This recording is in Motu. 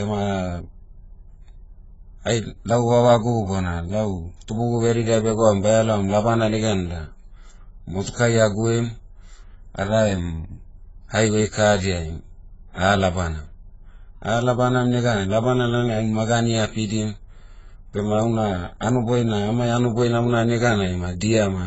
bema, ai- lau vavagu bona lau tubugu veridia begwaum baia laom labana negan da, motukai aguim, adaem, highway kahadiai, aha labanam. Aha labanam negana labana lana ai magani apidim, bema una hanoboi na amai hanoboi namona neganai ma dia ma